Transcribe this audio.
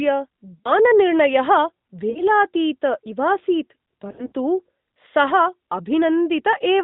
दाननिर्णयः वेलातीत इवासीत्, परन्तु सः अभिनन्दित एव।